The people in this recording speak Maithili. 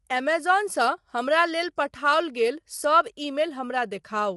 ऐमेज़ॉनसँ हमरा लेल पठाओल गेल सब ईमेल हमरा देखाउ।